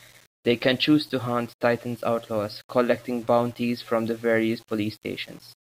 They can choose to hunt Titan's outlaws, collecting bounties from the various police stations.